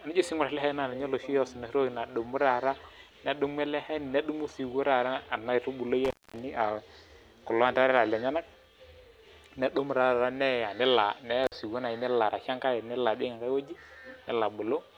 tenijo sii aingur ele shani naa ninye sii oash enoshi siai enoshi toki nadumu taata nedumu osiwuo ena aitubului shani kulo anderera lenyenak nedumu taata neya nelo neya osiwuo taata nelo abulu